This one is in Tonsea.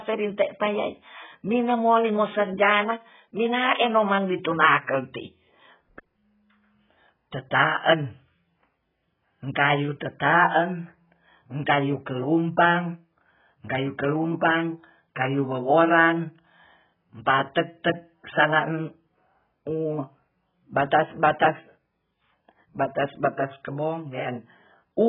serin te tayai minem mole mu serjana minae nomang witu nake te'i teta en tayu tetaen kayu kelumpang kayu kelumpang kayu woworan patek-tek san batas-batas, batas-batas kemong wean